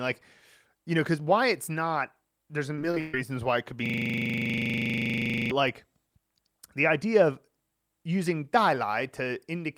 like, you know, because why it's not. There's a million reasons why it could be like the idea of using dai lai to indicate